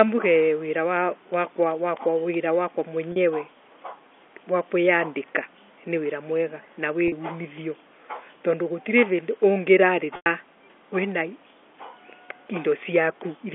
Kambuge wira wakwa wakwa wira wakwa mwenyewe wa kuiandika ni wira mwega na wi umuthio. Tondu gutiri vindi ungirarira winaindociaku iria